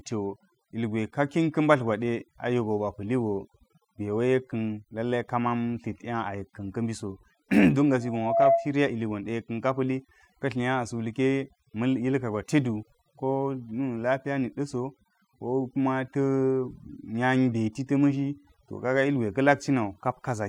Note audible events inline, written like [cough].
wo ilgwe ka kin ka mbatl gwaɗe ayo ba pa̱li go be wni yek kam la ka̱n ke man tlitnya so ka̱ mbiso [noise] don gasi gon wo ka shirya ilgon wo yek kan ke pa̱li ka̱ tlinya asa̱ wulke yuka gwa tedu tho lepiya nidɗa so ko kume ta̱ nya mbeti ta̱ mbishi to kaga ilgwe ka lak ci nawu ka